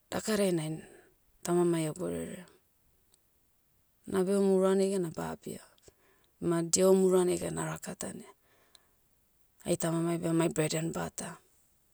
daka dainain, tamamai egorere. Nabe em ura negena ba abia. Bema dia oem ura negena arakatania. Ain tamamai bemai bread and butter.